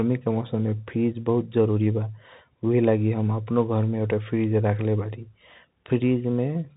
गर्मी के मौसम मे फिरिज बहुत जरूरी बा उहएलगी हम अपनों घर मे एउटा फिरिज रखले बारी । फिरिज मे